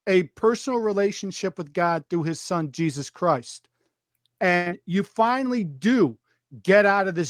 a personal relationship with God through his son, Jesus Christ, and you finally do get out of this